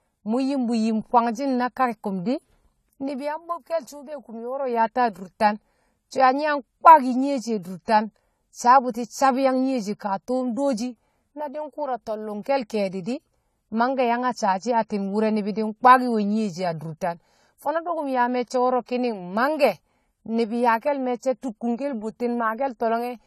mu nyi̱m bṵ yim kwangshi̱n na kakkṵm di̱, ni̱bi̱ yang bo̱kke̱l sṵṵ be̱e̱ kumyo wo̱ro̱ yaata dur tan so̱ yaa nye̱ yang kwaaki̱ nyiye she̱ a dur tan sabṵti sabyang nyiye she̱ kaa tṵṵm dooshi na di̱ nkṵṵra to̱llṵngke̱l ke̱e̱di̱ di̱ mangke̱ yang a saashi̱ atti̱n wṵre̱ ni̱bi̱ di̱ nkwaaki̱ nyiye a dur tan Fo̱no̱ dṵkṵm yaa me̱cce̱ wo̱ro̱ ki̱di̱ng mangke̱ ni̱bi̱ yaake̱l me̱cce̱ tukkun ke̱l bṵtti̱n maake̱l to̱lo̱nge̱